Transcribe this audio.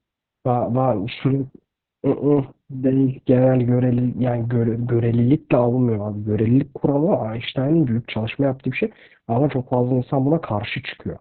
ben, ben sürekli Mm-mm, değil. Genel göreli, yani göre, görelilikle alınmıyor abi. Görelilik kuralı Einstein'ın büyük çalışma yaptığı bir şey. Ama çok fazla insan buna karşı çıkıyor.